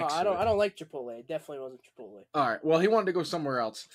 next. No, I don't. I don't like Chipotle. It definitely wasn't Chipotle. All right. Well, he wanted to go somewhere else,